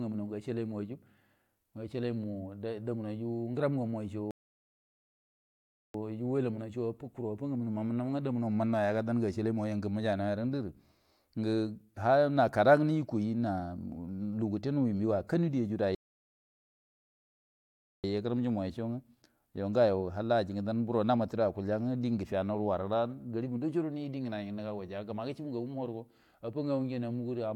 nganu ayygo acelaymu ayrə, acelay mu damunnaw rə ngəram ngamu ayrə wela mu ayco, kuru affa ngamunaw manənnaw ngwə məmanaw mannaw yaga dangə acelaymu, mjaunau yarə ngundə gərə, ha yo ha kada ngə nəji kuwi, lugu gəte nuwi malgaw akanu dieyyu diey, yagəram yu muyay co ngwə yuo gawa haka aji gə dau muru namatu gərə akulji ngwə die gə gədayannaw rə warara ngaribu daco guro nəji di ngnay, ngnay nəga gowya ga, gəma gəcobu ngagu mu rago affa ngagu gyen amugu gərə